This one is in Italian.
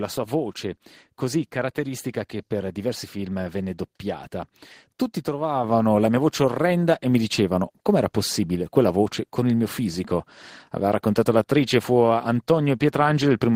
la sua voce, così caratteristica che per diversi film venne doppiata. Tutti trovavano la mia voce orrenda e mi dicevano com'era possibile quella voce con il mio fisico. Aveva raccontato l'attrice, fu Antonio Pietrangelo il primo